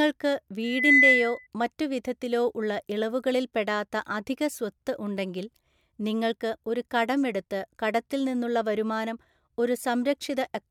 നിങ്ങൾക്ക് വീടിന്റെയോ മറ്റു വിധത്തിലോ ഉള്ള ഇളവുകളില്‍ പെടാത്ത അധിക സ്വത്ത് ഉണ്ടെങ്കിൽ, നിങ്ങൾക്ക് ഒരു കടം എടുത്ത് കടത്തില്‍നിന്നുള്ള വരുമാനം ഒരു സംരക്ഷിത